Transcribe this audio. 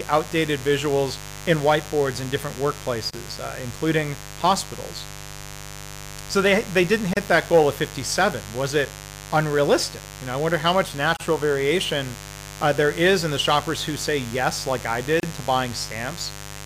outdated visuals in whiteboards in different workplaces, uh, including hospitals? So they, they didn't hit that goal of 57. Was it unrealistic. You know, I wonder how much natural variation uh, there is in the shoppers who say yes, like I did, to buying stamps